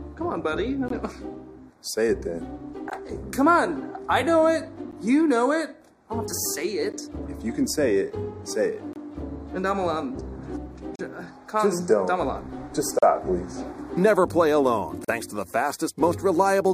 Come on, buddy. Say it then. I, come on. I know it. You know it. I don't have to say it. If you can say it, say it. And I'm, alone. Uh, Just don't. Dumalon. Just stop, please. Never play alone, thanks to the fastest, most reliable